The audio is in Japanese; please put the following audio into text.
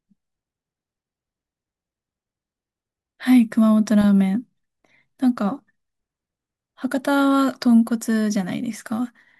はい、熊本ラーメン。なんか、博多は豚骨じゃないですか。